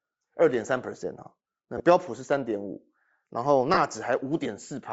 二点三 percent 啊。那标普是三点五，然后纳指还五点四趴